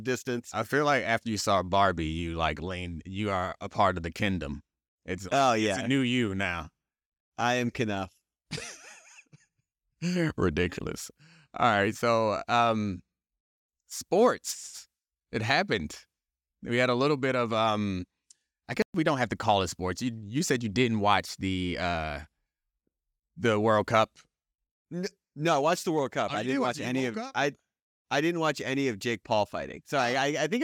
distance. I feel like after you saw Barbie, you like leaned. You are a part of the kingdom. It's oh yeah, it's a new you now. I am Kenough. Ridiculous. All right. So, um, sports. It happened. We had a little bit of, um, I guess we don't have to call it sports. You you said you didn't watch the uh, the World Cup. No, I watched the World Cup. Oh, I didn't watch, watch any of Cup? I. I didn't watch any of Jake Paul fighting. So I, I, I think